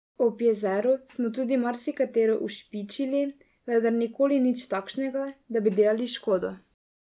Ob jezeru smo tudi marsikatero ušpičili, vendar nikoli nič takšnega, da bi delali škodo.